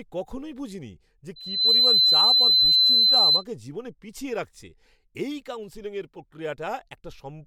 কখনই বুঝিনি যে কী পরিমাণ চাপ আর দুশ্চিন্তা আমাকে জীবনে পিছিয়ে রাখছে। এই কাউন্সেলিংয়ের প্রক্রিয়াটা একটা